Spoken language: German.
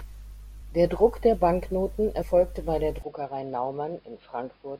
Der Druck der Banknoten erfolgte bei der Druckerei Naumann in Frankfurt